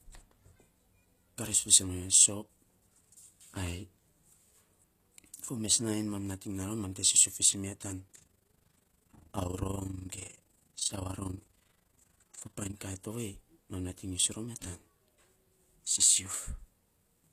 garus fiisen miya sop. Ai fo mes nainy mam nating naa rom mam te sisiuf fiisen miya tana auro ge sawa rum painy kaiin tovei mam nating us rom ya tan sisiuf.